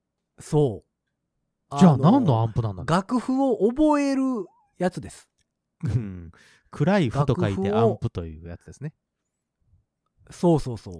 そう。じゃあ何のアンプなんだ楽譜を覚えるやつです。うん。暗い譜と書いてアンプというやつですね。そうそうそ